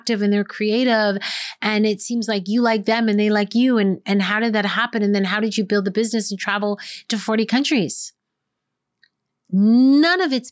active and they're creative. And it seems like you like them and they like you. And, and how did that happen? And then how did you build the business and travel to 40 countries? None of it's